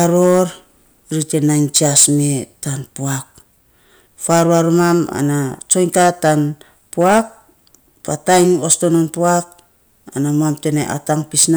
ror ri te nainy jias me tan puak. Farua romam ana tsoiny ka tan puak fa tainy osto non puak ana mam te nainy atang pis